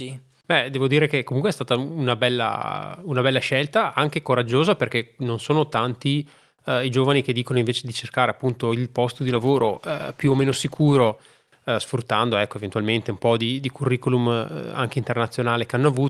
oggi. Beh, devo dire che comunque è stata una bella, una bella scelta, anche coraggiosa, perché non sono tanti eh, i giovani che dicono invece di cercare appunto il posto di lavoro eh, più o meno sicuro, eh, sfruttando ecco, eventualmente un po' di, di curriculum eh, anche internazionale che hanno avuto,